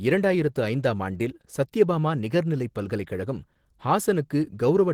இரண்டாயிரத்து ஐந்தாம் ஆண்டில் சத்யபாமா நிகர்நிலைப் பல்கலைக்கழகம் ஹாசனுக்கு கவுரவ